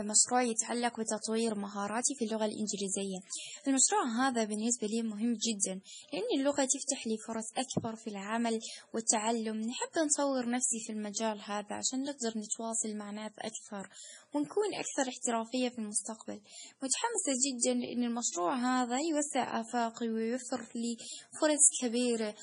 مشروع توعية صحية، متحمسة عليه هلبا نحس أنه نجدر يعني نبدل في حياة الناس ونعاونهم اه باش يعيشوا بصحة